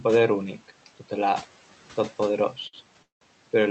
poder únic, tutelar, totpoderós, però